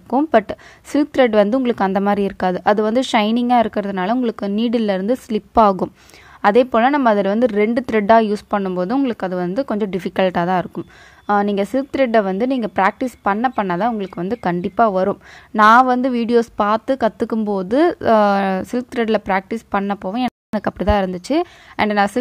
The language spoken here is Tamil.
இருக்கும் பட் சில்க் த்ரெட் வந்து உங்களுக்கு அந்த மாதிரி இருக்காது அது வந்து ஷைனிங்காக இருக்கிறதுனால உங்களுக்கு நீடிலேருந்து ஸ்லிப் ஆகும் அதே போல் நம்ம அதில் வந்து ரெண்டு த்ரெட்டாக யூஸ் பண்ணும்போது உங்களுக்கு அது வந்து கொஞ்சம் டிஃபிகல்ட்டாக தான் இருக்கும் நீங்கள் சில்க் த்ரெட்டை வந்து நீங்கள் ப்ராக்டிஸ் பண்ண பண்ண தான் உங்களுக்கு வந்து கண்டிப்பாக வரும் நான் வந்து வீடியோஸ் பார்த்து கற்றுக்கும் போது சில்க் த்ரெட்டில் ப்ராக்டிஸ் பண்ணப்போவும் எனக்கு அப்படி தான் இருந்துச்சு அண்ட் நான்